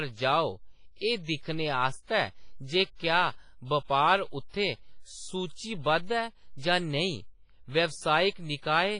जाओ एह्‌‌ दिक्खने आस्तै जे क्या बपार उत्थै सूचीबद्ध ऐ जां नेईं, व्यावसायिक निकाय